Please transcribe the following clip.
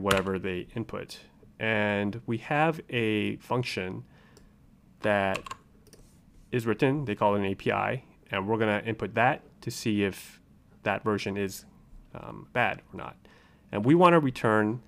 whatever they input. And we have a function that is written. They call it an API, and we're going to input that to see if that version is um, bad or not. And we want to return